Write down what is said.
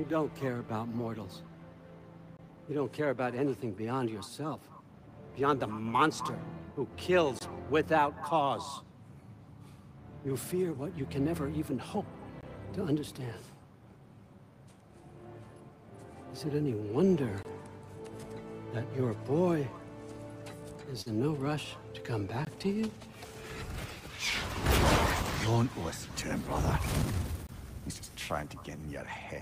You don't care about mortals. You don't care about anything beyond yourself. Beyond the monster who kills without cause. You fear what you can never even hope to understand. Is it any wonder that your boy is in no rush to come back to you? You won't listen to him, brother. He's just trying to get in your head.